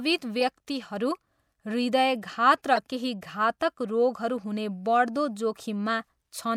व्यक्तिहरू हृदयघात र केही घातक रोगहरू हुने बढ्दो जोखिममा छन्।